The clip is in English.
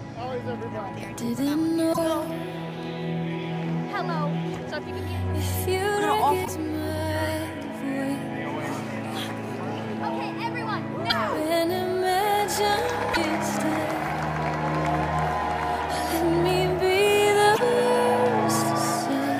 Always everybody. Didn't know. Hello. So if you If you